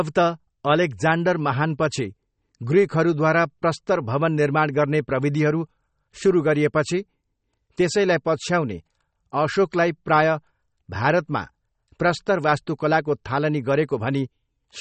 सम्भवतः अलेक्जान्डर महानपछि ग्रिकहरूद्वारा प्रस्तर भवन निर्माण गर्ने प्रविधिहरू सुरु गरिएपछि त्यसैलाई पछ्याउने अशोकलाई प्रायः भारतमा प्रस्तर वास्तुकलाको थालनी गरेको भनी